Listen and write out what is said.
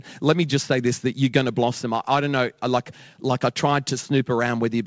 let me just say this that you're going to blossom. I, I don't know, like, like I tried to snoop around whether you've